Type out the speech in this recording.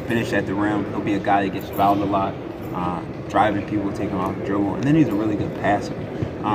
finish at the rim. He'll be a guy that gets fouled a lot, uh, driving people, taking off the dribble, and then he's a really good passer. Um,